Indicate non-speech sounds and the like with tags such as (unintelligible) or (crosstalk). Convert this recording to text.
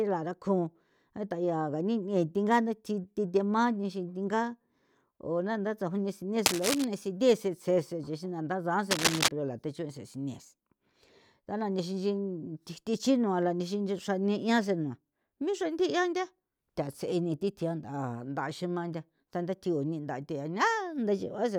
ye lara kjo ata yaa gani'ne thinga nda tji thi thema nixi thinga o nanda tsajunde sine (unintelligible) tsese yese la nda gase rene pero la thechu'e se'e si nes nthala nixi nchi thi chinua la nixi xra neia se nua me xra nthe 'ia ntha ntha tse ni thi thia nt'a ndaximantha tanda thjigu ni ntha the'a nantha yeu'a a se